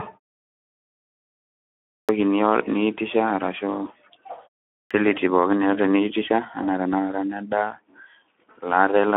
entoki niitisha arashuu utility, endaa, eilata